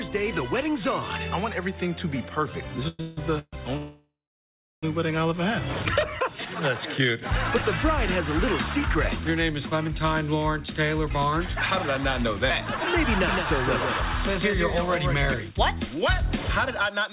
Thursday, the wedding's on. I want everything to be perfect. This is the only wedding I'll ever have. That's cute. But the bride has a little secret. Your name is Clementine Lawrence Taylor Barnes? How did I not know that? Maybe not so little. It says here you're already married. What? What? How did I not